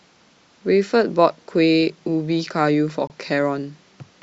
Rayford bought Kuih Ubi Kayu For Caron